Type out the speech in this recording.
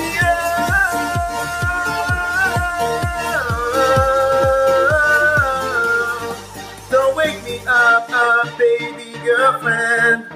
up, up, baby girlfriend.